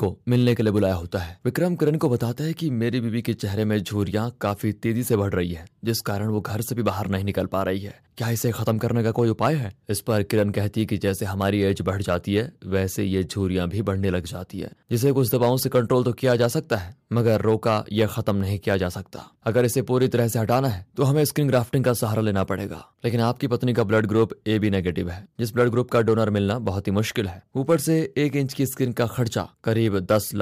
को मिलने के लिए बुलाया होता है विक्रम किरण को बताता है कि मेरी बीबी के चेहरे में झूरिया काफी तेजी से बढ़ रही है जिस कारण वो घर से भी बाहर नहीं निकल पा रही है क्या इसे खत्म करने का कोई उपाय है इस पर किरण कहती है कि जैसे हमारी एज बढ़ जाती है वैसे ये झूरिया भी बढ़ने लग जाती है जिसे कुछ दवाओं से कंट्रोल तो किया जा सकता है मगर रोका यह खत्म नहीं किया जा सकता अगर इसे पूरी तरह से हटाना है तो हमें स्किन ग्राफ्टिंग का सहारा लेना पड़ेगा लेकिन आपकी पत्नी का blood group A B negative है जिस ब्लड ग्रुप का डोनर मिलना बहुत ही मुश्किल है ऊपर से एक इंच की स्किन का खर्चा करीब दस